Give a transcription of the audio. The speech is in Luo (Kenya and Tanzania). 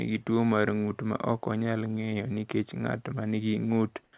nigi tuwo mar ng’ut ma ok nyal ng’iyo, nikech ng’at ma nigi ng’ut